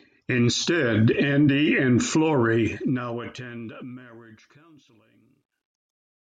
Instead, Andy and Florrie now attend marriage counselling.